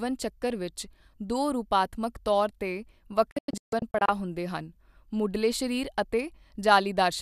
ਜੀਵਨ ਚੱਕਰ ਵਿੱਚ ਦੋ ਰੂਪਾਤਮਕ ਤੌਰ ਤੇ ਵੱਖਰੇ ਜੀਵਨ ਪੜਾਅ ਹੁੰਦੇ ਹਨਃ ਮੁਢਲੇ ਸਰੀਰ ਅਤੇ ਜਾਲੀਦਾਰ